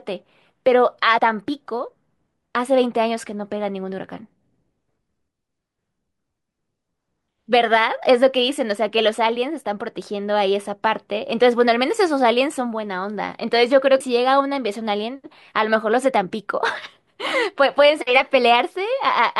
fuerte. Pero a Tampico hace 20 años que no pega ningún huracán. ¿Verdad? Es lo que dicen, o sea, que los aliens están protegiendo ahí esa parte. Entonces, bueno, al menos esos aliens son buena onda. Entonces, yo creo si llega una invasión alien, a lo mejor los de Tampico pue- pueden salir a pelearse, a,